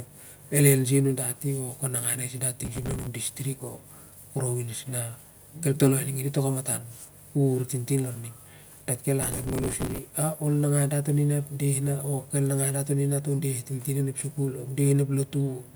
ep llg nundati o ken nangan ais dat ting sup lon ep distinct o ting sup lon ep province na kel toloi i to k a matan uhur an mur dat kel am lik malo suri o ol nangan dat an i da ep deh na o kel i nangan dat oni na to deh tintin onep sukul ep deh onep lotu